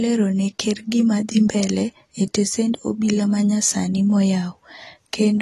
lero neker gima dhi mbele e tesend obila manyasani moyaw. Kendo